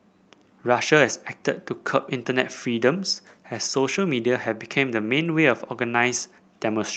Russia has acted to curb internet freedoms as social media have became the main way of organise